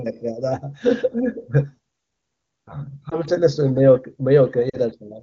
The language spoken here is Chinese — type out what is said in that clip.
百合的，他们真的是没有没有隔夜的仇，